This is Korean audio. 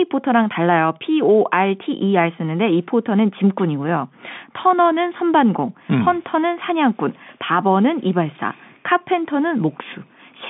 해리포터랑 달라요. P O R T E R 쓰는데 이 포터는 짐꾼이고요. 터너는 선반공, 음. 헌터는 사냥꾼, 바버는 이발사, 카펜터는 목수,